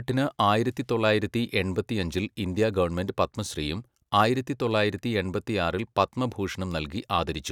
ഭട്ടിന് ആയിരത്തി തൊള്ളായിരത്തി എൺപത്തിയഞ്ചിൽ ഇന്ത്യാ ഗവൺമെന്റ് പത്മശ്രീയും ആയിരത്തി തൊള്ളായിരത്തി എൺപത്തിയാറിൽ പത്മഭൂഷണും നൽകി ആദരിച്ചു.